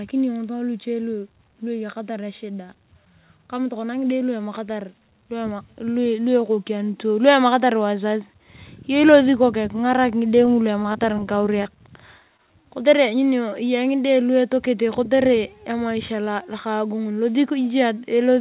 iyong ngitunga lucho lu eyakatar echida kama tokona ngide luo ekokianuto lu emamakatar wasasi iyona ilosi kingarak ngide ngulu lu emakatar ngikauriak kotere lanyuni iyong emaisha lokagongon elose